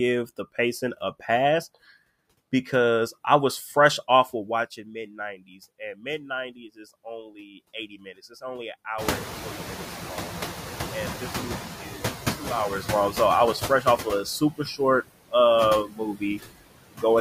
give the pacing a pass because I was fresh off of watching mid 90s, and mid 90s is only 80 minutes. It's only an hour and 20 minutes long and this movie is two hours long. So I was fresh off of a super short uh movie, going